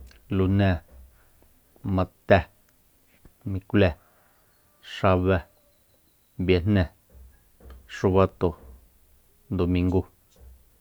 Lune, mate, miklue, xabe, biajne, xubatu, ndumingu.